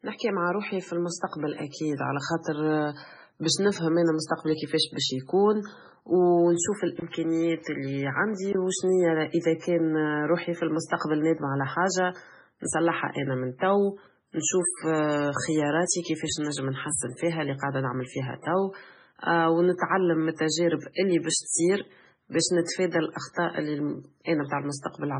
نحكي مع روحي فلمستقبل اكيد علخاطر بش نفهم انا مستقبلي كيفاش بش يكون و نشوف الامكانيات اللي عندي و شنية اذا كان روحي فالنستقبل نادمة على حاجة نصلحها انا من توا نشوف خياراتي كيفاش نجم نحسن فيها اللي قاعدة نعمل فيها توا و نتعلم متجارب اللي بش تصير بش نتفادى الاخطاء انا متاع المستقبل اللي